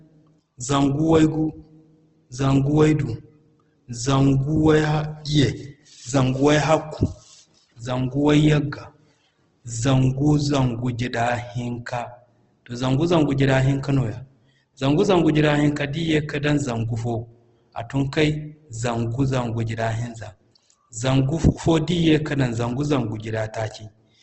zangu waygu, zangu waydu, zangu wayye, zangu wahakku, zangu wayagga, zangu zangu gida hinka. To zangu zangu gida hinka nooya. Zangu zangu gida hinka d'i ye ka dan zangu fo, a tun kay zangu zangu gida hinza. Zangu fo d'i ye ka dan zangu zangu gida taaci